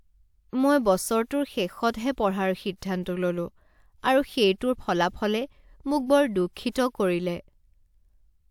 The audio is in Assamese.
মই বছৰটোৰ শেষতহে পঢ়াৰ সিদ্ধান্ত ল'লোঁ আৰু সেইটোৰ ফলাফলে মোক বৰ দুঃখিত কৰিলে।